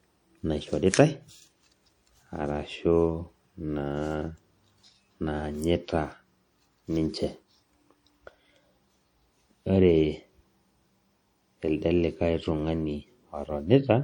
naishoritai, arashu naa naanyita ninche. Ore elde likae tung'ani otonita,